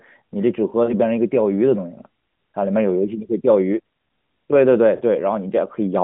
你这纸盒变成一个钓鱼的东西了，它里面有游戏，你可以钓鱼。对对对对，然后你这样可以摇